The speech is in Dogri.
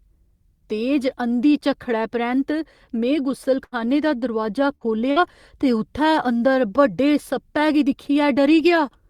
तेज अंधी झक्खड़ै परैंत्त, में गुसलखाने दा दरोआजा खोह्ल्लेआ ते उ'त्थै अंदर बड्डे सप्पै गी दिक्खियै डरी गेआ।